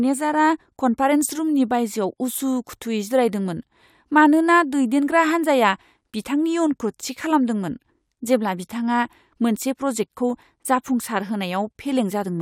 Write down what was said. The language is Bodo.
मेनेजारआ कन्फारेन्स रुमनि बायजोआव उसुखुथुयै जिरायदोंमोन, मानोना दैदेनग्रा हान्जाया बिथांनि इयुनखौ थि खालामदोंमोन, जेब्ला बिथाङा मोनसे प्रजेक्टखौ जाफुंसार होनायाव फेलें जादोंमोन।